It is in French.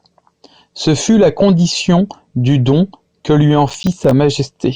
Ce fut la condition du don que lui en fit Sa Majesté.